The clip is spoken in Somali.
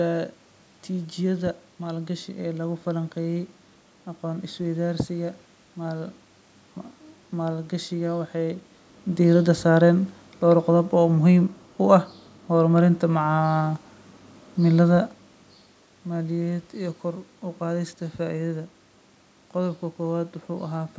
Istaraatiijiyadaha maalgashi ee lagu falanqeeyay aqoon-is-weydaarsiga maalgashiga waxay diiradda saareen dhowr qodob oo muhiim u ah horumarinta macaamillada maaliyadeed iyo kor u qaadista faa’iidada. Qodobka koowaad wuxuu ahaa